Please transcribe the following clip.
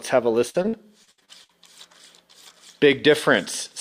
let's have a listen. Big difference.